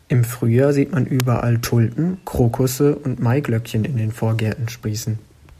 Im Frühjahr sieht man überall Tulpen, Krokusse und Maiglöckchen in den Vorgärten sprießen.